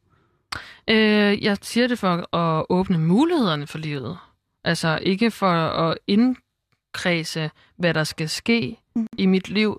Øh, jeg siger det for at åbne mulighederne for livet. Altså ikke for at indkredse, hvad der skal ske mm. i mit liv,